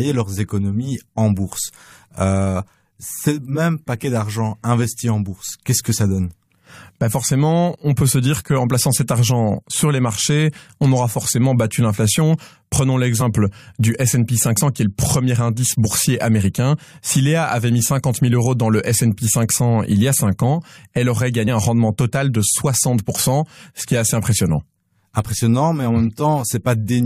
leurs économies en bourse. Euh, le même paquet d'argent investi en bourse, qu'est-ce que ça donne ben forcément, on peut se dire qu'en plaçant cet argent sur les marchés, on aura forcément battu l'inflation. Prenons l'exemple simple du S&P 500, qui est le premier indice boursier américain. Si Léa avait mis 50 000 euros dans le S&P 500 il y a 5 ans, elle aurait gagné un rendement total de 60%, ce qui est assez impressionnant impressionnant, mais en même temps, ce n'est pas dénué